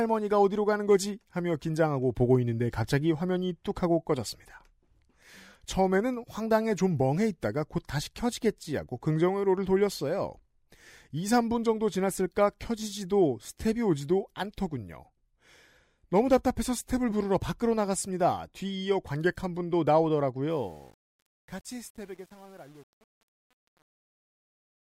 할머니가 어디로 가는 거지? 하며 긴장하고 보고 있는데 갑자기 화면이 뚝 하고 꺼졌습니다. 처음에는 황당해 좀 멍해 있다가 곧 다시 켜지겠지 하고 긍정회로를 돌렸어요. 2, 3분 정도 지났을까 켜지지도 스텝이 오지도 않더군요. 너무 답답해서 스텝을 부르러 밖으로 나갔습니다. 뒤이어 관객 한 분도 나오더라고요. 같이 스텝에게 상황을 알려주고 다시 자리로 돌아왔습니다.